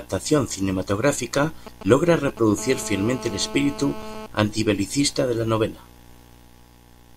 adaptación cinematográfica logra reproducir fielmente el espíritu antibelicista de la novela.